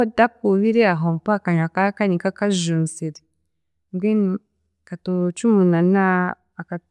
wootakuubire aho mpaho akanywa kara kari nk'akajuzire mbwenu katungurucumu n'akatunguru